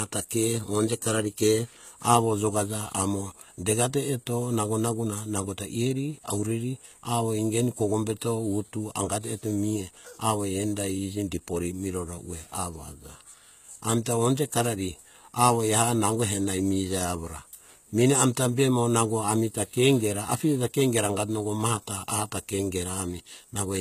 ta ke onje karari ke awo jokaja amo dekato eto nago nango ha nangota iari aureri awo ingene - awo ingene kokombeto utu angato eto mea awo endai iji dipori mirora ueh awo aja, amita onje karari awo nagotai mmija awora. Mine amita bemo nango amita ke hingera, afija ta ke ingera angato nogo maha ta aha ta ke ingera ami nango